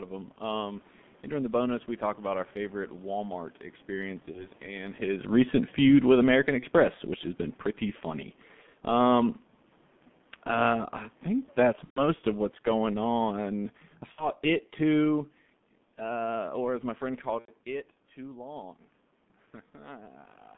of him. Um, and during the bonus, we talk about our favorite Walmart experiences and his recent feud with American Express, which has been pretty funny. Um, uh, I think that's most of what's going on. I saw it too uh, or as my friend called it, it too long. the